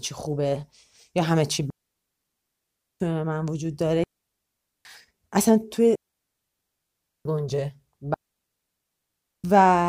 چی خوبه یا همه چی توی من وجود داره اصلا توی, گنجه و